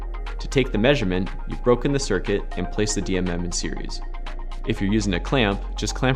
To take the measurement, you've broken the circuit and placed the DMM in series. If you're using a clamp, just clamp